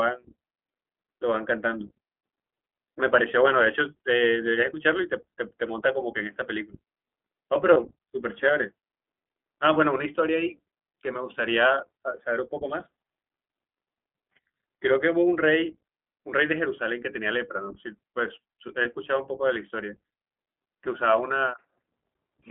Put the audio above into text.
van, lo van cantando. Me pareció bueno, de hecho, eh, deberías escucharlo y te, te, te monta como que en esta película. Oh, pero súper chévere. Ah, bueno, una historia ahí que me gustaría ah, saber un poco más Creo que hubo un rey, un rey de Jerusalén que tenía lepra, ¿no? Sí, pues su- he escuchado un poco de la historia, que usaba una, sí,